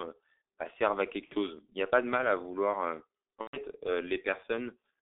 euh, bah, serve à quelque chose. Il n'y a pas de mal à vouloir. Euh, en fait, euh, les personnes,